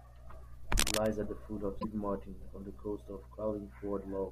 It lies at the foot of Martin on the coast of Carlingford Lough.